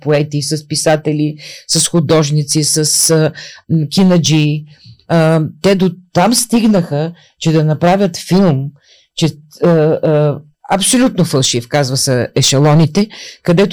поети, с писатели, с художници, с а, кинаджи. А, те до там стигнаха, че да направят филм, че а, а, абсолютно фалшив, казва се ешелоните, където